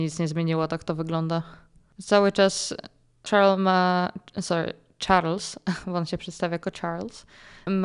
nic nie zmieniło, tak to wygląda. Cały czas Charles ma, sorry, Charles, bo on się przedstawia jako Charles,